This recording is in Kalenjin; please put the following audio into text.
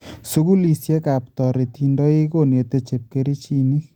Sukuulisieka toretiindoik konete chepkerichiinik